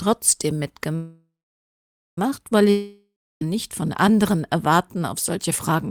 trotzdem mitgemacht, weil kann nicht von anderen erwarten, auf solche Fragen